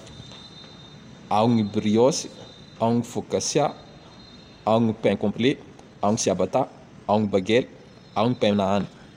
ao gn briosy, ao gn fôkasia, ao gn pain complet, ao gn siabatà, ao gn baget, ao gn